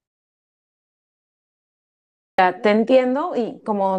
Mira, te entiendo y como,